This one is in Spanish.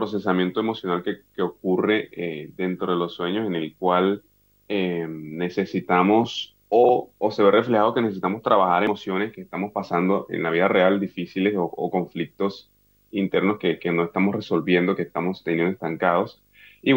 procesamiento emocional que, que ocurre eh, dentro de los sueños, en el cual eh, necesitamos o, o se ve reflejado que necesitamos trabajar emociones que estamos pasando en la vida real, difíciles o, o conflictos internos que, que no estamos resolviendo, que estamos teniendo estancados. Y